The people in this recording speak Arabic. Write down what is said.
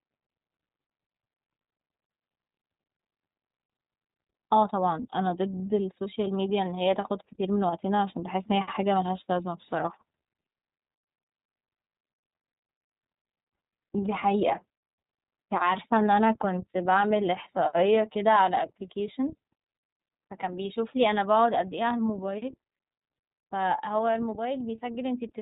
اه طبعا انا ضد السوشيال ميديا ان هي تاخد كتير من وقتنا عشان بحس ان هي حاجة ملهاش لازمة بصراحة دي حقيقة انت عارفة ان انا كنت بعمل احصائية كده على ابلكيشن فكان بيشوف لي انا بقعد قد ايه على الموبايل فهو الموبايل بيسجل انتي